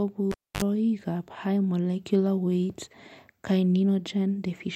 koburoikab High molecular weight kininogen